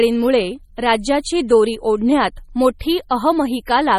मंडळींमुळे राज्याची दोरी ओढण्यात मोठी अहमहिका